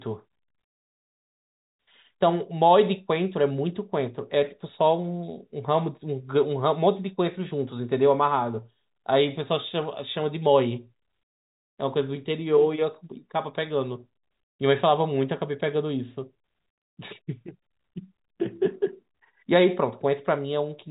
Então, moi de coentro é muito coentro. É, tipo, só um, um ramo, de- um, g- um ra- um monte de coentro juntos, entendeu? Amarrado. Aí o pessoal chama, chama de moi. É uma coisa do interior e acaba pegando. Minha mãe falava muito, eu acabei pegando isso. E aí, pronto, coentro pra mim é um que,